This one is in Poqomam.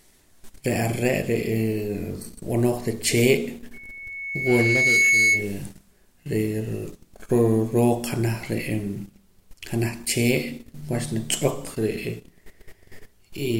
re'ar re'ee b'anooj de chee' wula re'ee re' rooq janaj re' janaj chee' wach nach'oq re'ee y